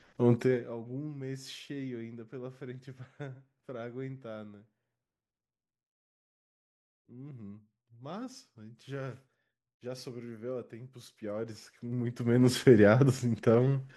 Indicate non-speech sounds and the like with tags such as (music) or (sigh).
Vão ter algum mês cheio ainda pela frente (laughs) pra pra aguentar, né? Uhum. Mas a gente já, já sobreviveu a tempos piores, (laughs) com muito menos feriados, então,